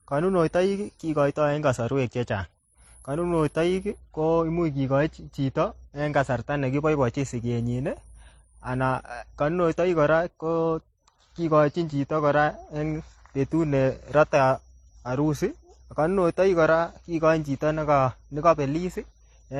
Karunoitiok kekoitoi en kasarwek chechang. Karunoitoik ko imuch kikochi chito ne en kasarta ne kiboibochin siget nyin, anan kanunoitoik kora ko kikochin chito kor en betut nerate arusi. Kanunoitoik kora, kikochin chito neka-nekabelis en